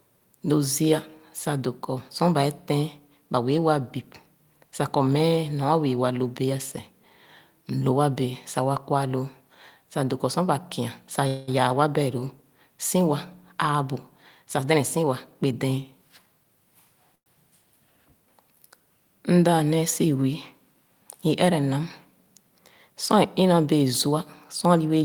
lō zi’a do̱ kɔ sor ba’e tɛ̄ɛ̄n, ba wēē wa bib sah kɔ meh nɔ ā wēē wa lō béé aseh. M’lō wa bēē sah wa kwa lōō sah dōō kɔ sor ba kia, sah yaa wa bēh-loo, si wa āābu, sah dɛnɛ si wa kpedɛ̄n. Mda nēē si wii. I ere ham, sor é ina bēē zua, sor ili wēē